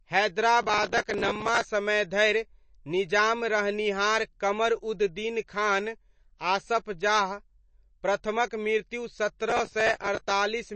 हैदराबादक नम्मा समय धरि निजाम रहनिहार कमर उद दीन खान, आसफ जाह प्रथमक मृत्यु सत्रह सय अड़तालिसमे